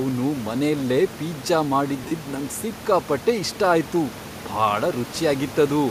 ಅವ್ನು ಮನೆಲ್ಲೇ ಪಿಜ್ಜಾ ಮಾಡಿದ್ದಿದ್ ನಂಗ್ ಸಿಕ್ಕಾಪಟ್ಟೆ ಇಷ್ಟ ಆಯ್ತು, ಭಾಳ ರುಚ್ಯಾಗಿತ್ತದು.